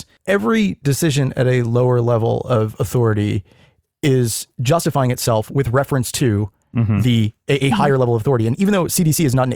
every decision at a lower level of authority is justifying itself with reference to mm-hmm. the a, a, mm-hmm. higher level of authority. And even though CDC is not an